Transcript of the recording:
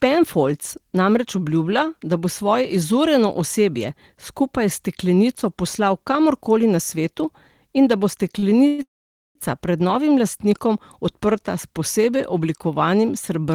Penfolds namreč obljublja, da bo svoje izurjeno osebje skupaj s steklenico poslali kamor koli na svetu in da bo steklenico pred novim lastnikom odprta s posebej oblikovanim srebrnim